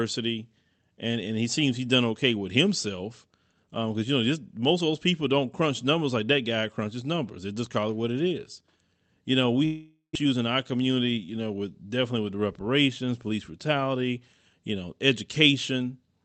University, and and he seems he's done okay with himself because um, you know just most of those people don't crunch numbers like that guy crunches numbers. They just call it what it is. You know, we issues in our community. You know, with definitely with the reparations, police brutality, you know, education.